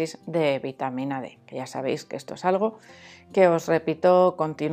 de vitamina D, que ya sabéis que esto es algo que os repito